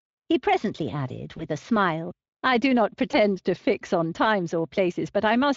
He presently added, with a smile, I do not pretend to fix on times or places, but I must